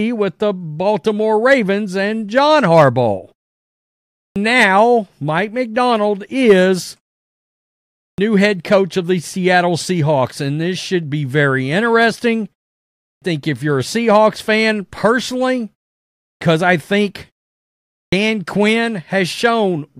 with the Baltimore Ravens and John Harbaugh. And now Mike Macdonald is new head coach of the Seattle Seahawks. And this should be very interesting. think if you're a Seahawks fan personally, because I think Dan Quinn has shown